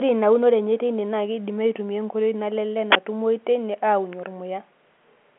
Ore ina unore enye teine naa keidimi aaitumiya nkoitoi naalelek naatumiyu teine aaunie ormuya.